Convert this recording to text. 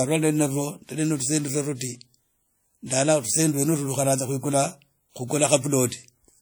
lwene lla ndio titsendi tuba tudi ndala tutsendi twene tunyala khukhula khaploti